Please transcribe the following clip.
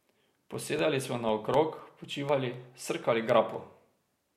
Posedali smo naokrog, počivali, srkali grappo.